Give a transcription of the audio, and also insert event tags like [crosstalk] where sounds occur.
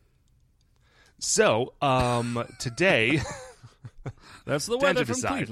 So, um, today [laughs] [laughs] That's the weather from aside.